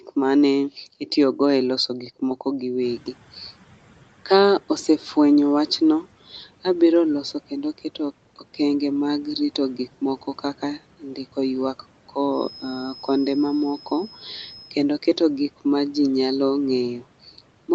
mane itiyogo e loso gik moko gi wegi. Ka osefwenyo wachno, abiro loso kendo keto okenge mag rito gik moko kaka ndiko ywak ko konde ma moko. Kendo keto gik ma ji nyalo ng'iyo.